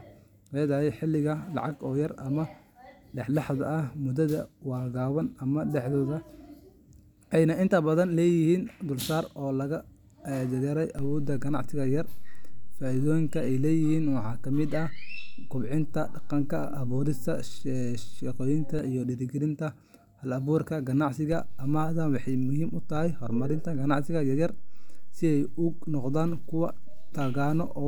leedahay xaddiga lacag oo yar ama dhexdhexaad ah, muddadeedu waa gaaban ama dhexdhexaad, waxayna inta badan leedahay dulsaarka oo la jaanqaadaya awoodda ganacsatada yaryar. Faa’iidooyinka ay leedahay waxaa ka mid ah kobcinta dhaqaalaha, abuurista shaqooyin, iyo dhiirrigelinta hal-abuurka ganacsiga. Amaahdan waxay muhiim u tahay horumarinta ganacsiyada yaryar si ay u noqdaan kuwo taagan oo